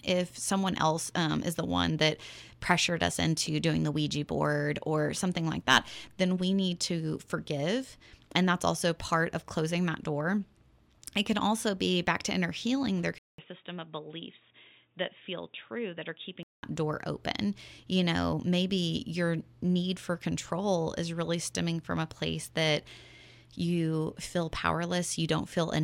if someone else um, is the one that pressured us into doing the Ouija board or something like that, then we need to forgive. And that's also part of closing that door. It can also be back to inner healing. There could be a system of beliefs that feel true that are keeping that door open. You know, maybe your need for control is really stemming from a place that you feel powerless, you don't feel